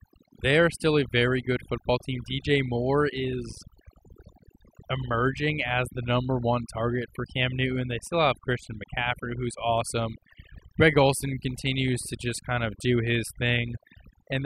They're still a very good football team. DJ Moore is emerging as the number one target for Cam Newton. They still have Christian McCaffrey, who's awesome. Greg Olsen continues to just kind of do his thing. And